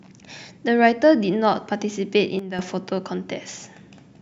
the writer did not participate in the photo contest